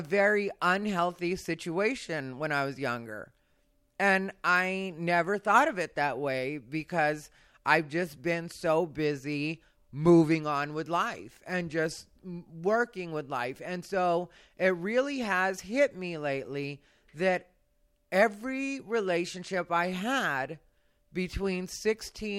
very unhealthy situation when I was younger. And I never thought of it that way because I've just been so busy moving on with life and just working with life. And so it really has hit me lately that every relationship I had between 16